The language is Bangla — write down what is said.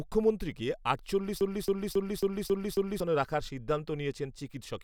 মুখ্যমন্ত্রীকে আটচল্লিশ রাখার সিদ্ধান্ত নিয়েছেন চিকিৎসকেরা